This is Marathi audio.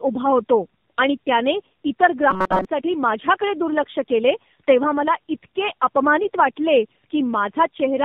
उभा होतो आणि त्याने इतर ग्राहकांसाठी माझ्याकडे दुर्लक्ष केले तेव्हा मला इतके अपमानित वाटले की माझा चेहरा